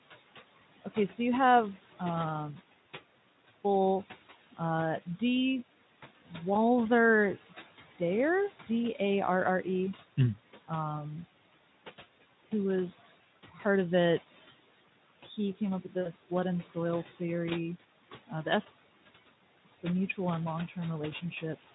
It's okay. So you have um, people uh, D. Walther Darré, D A mm. um, who was part of it. He came up with this blood and soil theory. Uh, the S the mutual and long term relationship